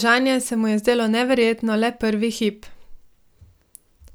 pridržanje se mu je zdelo neverjetno le prvi hip.